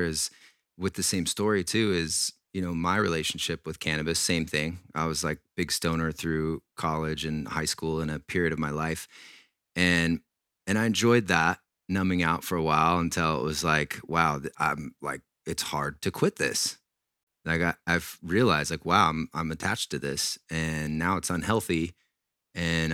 is with the same story too. Is you know, my relationship with cannabis, same thing. I was like big stoner through college and high school and a period of my life. And and I enjoyed that numbing out for a while until it was like, wow, I'm like it's hard to quit this. Like I, I've realized like, wow, I'm I'm attached to this and now it's unhealthy. And